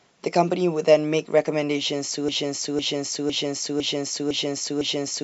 the company would then make recommendations to